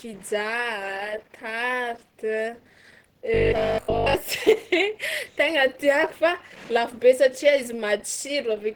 pizza, tarte, ery tacos, tegna tiàko fa lafo be satria izy matsiro avy